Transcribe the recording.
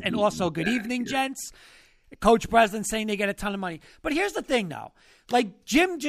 And also, good evening, gents. Coach Breslin saying they get a ton of money. But here's the thing, though. Like Jim